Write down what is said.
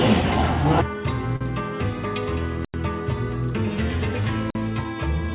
you.